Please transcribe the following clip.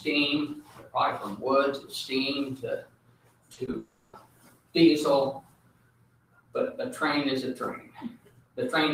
steam, probably from wood to steam to, to diesel, but a train is a train. The train